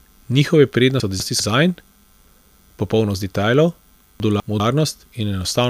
Njihove prednosti so dizajn, popolnost detajlov, modularnost in enostavnost